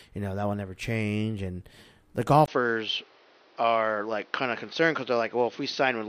you know that will never change, and the golfers are like kind of concerned because they're like, well, if we sign with